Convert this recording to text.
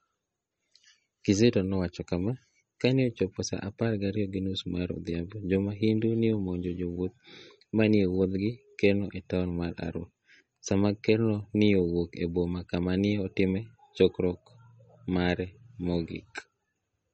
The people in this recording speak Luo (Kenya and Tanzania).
Kizito nowacho kama, "Kani e ochopo sa apar gariyo gi nius mar odhiambo, jo mahunidu ni e omonijo jowuoth ma ni e wuotho gi kerno e taoni mar Arua, sama kerno ni e wuok e Boma kama ni e otimoe chokruok mare mogik.